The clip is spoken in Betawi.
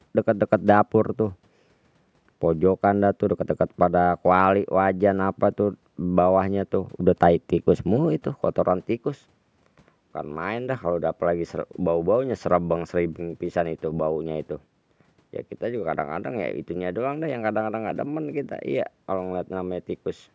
deket deket dapur tuh, pojokkan dah tu deket deket pada kuali wajan apa tuh bawahnya tuh udah tai tikus mulu itu kotoran tikus kan main dah kalau udah apalagi seru bau baunya seram bang pisan itu baunya itu ya kita juga kadang kadang ya itunya doang deh yang kadang kadang enggak demen kita, iya kalau ngeliat nama tikus.